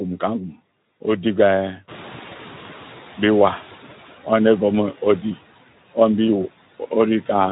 ngum ka ngum odige biwa oyin egome odi oyin mbiooo oreka